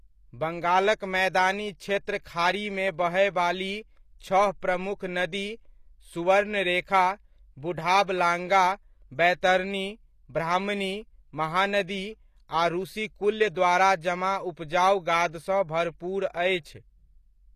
बंगालक मैदानी क्षेत्र खाड़ीमे बहयवाली छह प्रमुख नदी सुवर्णरेखा, बुढ़ाबलांगा, बैतरनी, ब्राह्मणी, महानदी आ रुशिकुल्य द्वारा जमा उपजाउ गादसँ भरपूर अछि।